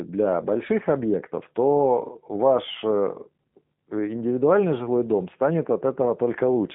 для больших объектов, то ваш э, индивидуальный жилой дом станет от этого только лучше.